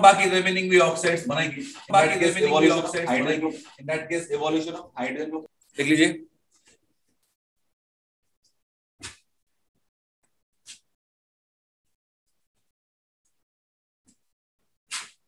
बाकी रिमेनिंग भी ऑक्साइड्स बनाएगी in that case evolution of hydrogen देख लीजिए